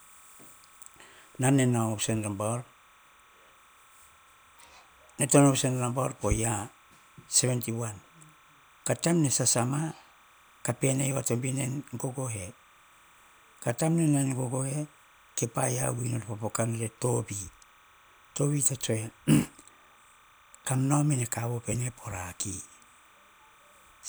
nom nene nao voso en rabaul, po year seventy one, taim nene sasama, ka pe nai va tobin ei en gogohe. Ka taim nene nao en gogohe, ke paia vui nor popoka nor e tovi. Tovi te tseo, kam nao mene kaovo pene po raki.